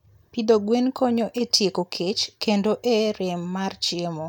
Pidho gwen konyo e tieko kech kendo e rem mar chiemo.